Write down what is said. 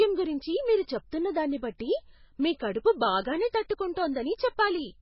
గురించి మీరు చెప్తున్న దాన్ని బట్టి మీ కడుపు బాగానే తట్టుకుంటోందని చెప్పాలి.